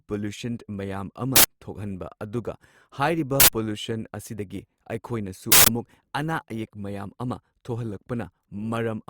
pollution ꯃꯌꯥꯝ ꯑꯃ ꯊꯣꯛꯍꯟꯕ ꯑꯗꯨꯒ ꯍꯥꯏꯔꯤꯕ ꯄꯣꯜꯂꯨꯁꯟ ꯑꯁꯤꯗꯒꯤ ꯑꯩꯈꯣꯏꯅꯁꯨ ꯑꯃꯨꯛ ꯑꯅꯥ ꯑꯌꯦꯛ ꯃꯌꯥꯝ ꯑꯃ ꯊꯣꯛꯍꯜꯂꯛꯄꯅ ꯃꯔꯝ